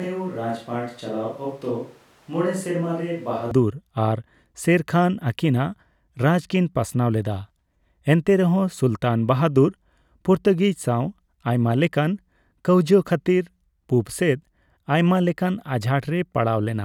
ᱦᱩᱢᱟᱭᱩᱱ ᱨᱟᱡᱽᱯᱟᱴ ᱪᱟᱞᱟᱣ ᱚᱠᱛᱚ ᱢᱚᱬᱮ ᱥᱮᱨᱢᱟ ᱨᱮ ᱵᱟᱦᱟᱫᱩᱨ ᱟᱨ ᱥᱮᱨ ᱠᱷᱟᱱ ᱟᱠᱤᱱᱟᱜ ᱨᱟᱡᱽᱠᱤᱱ ᱯᱟᱥᱱᱟᱣ ᱞᱮᱫᱟ ᱾ ᱮᱱᱛᱮ ᱨᱮᱦᱚᱸ ᱥᱩᱞᱛᱟᱱ ᱵᱟᱦᱟᱫᱩᱨ ᱯᱚᱨᱛᱩᱜᱤᱡᱽ ᱥᱟᱣ ᱟᱭᱢᱟ ᱞᱮᱠᱟᱱ ᱠᱟᱹᱣᱡᱟᱹ ᱠᱷᱟᱛᱤᱨ ᱯᱩᱵ ᱥᱮᱫ ᱟᱭᱢᱟ ᱞᱮᱠᱟᱱ ᱟᱡᱷᱟᱴ ᱨᱮᱭ ᱯᱟᱲᱟᱣ ᱞᱮᱱᱟ